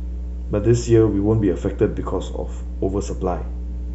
but this year we won't be affected because of over supply